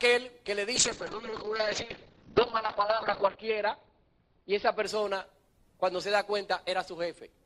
aquel que le dice, perdónen lo que voy a decir, dos la palabra cualquiera y esa persona, cuando se da cuenta, era su jefe.